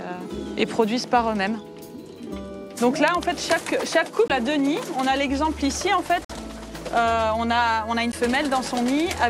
et produisent par eux-mêmes. Donc là, en fait, chaque, couple a deux nids. On a l'exemple ici, en fait. Euh, on, a, une femelle dans son nid